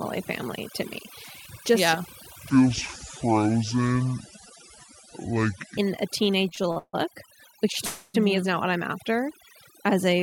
family to me. Just yeah. feels frozen like in a teenage look, which to mm-hmm. me is mm-hmm. not what I'm after as a